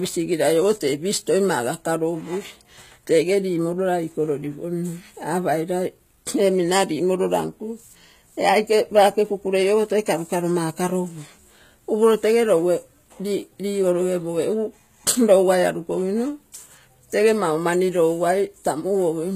Nabis sirai ogo tee fish toi magakaro upui. Tege rimorora iko roriponnoi apai ree minna rimorora nno nkogi iee aike pakee kukurei ogo toi karugakaro makara upui. upuro toi tege rouge rigoroge opoge egu rougai arukogino tege mau mani laigai tamugogim.